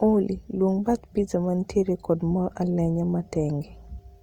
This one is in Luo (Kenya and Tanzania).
Olly, luong bath piza mantiere kod mor alenya matenge